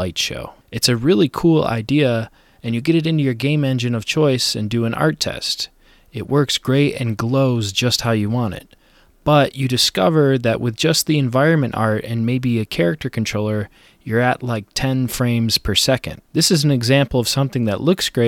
light show. It's a really cool idea, and you get it into your game engine of choice and do an art test. It works great and glows just how you want it. But you discover that with just the environment art and maybe a character controller, you're at like 10 frames per second. This is an example of something that looks great,